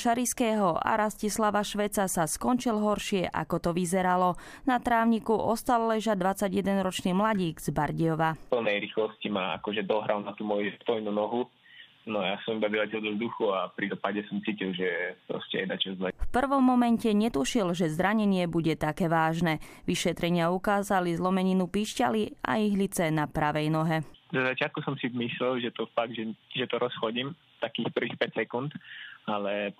Šariského a Rastislava Šveca sa skončil horšie, ako to vyzeralo. Na trávniku ostal ležať 21-ročný mladík z Bardiova. V plnej rýchlosti ma akože dohral na tú moju spojnú nohu No ja som iba vyletel do vzduchu a pri dopade som cítil, že proste je dačo zle. V prvom momente netušil, že zranenie bude také vážne. Vyšetrenia ukázali zlomeninu píšťaly a ihlice na pravej nohe. Za začiatku som si myslel, že to fakt, že, že to rozchodím takých prvých 5 sekúnd, ale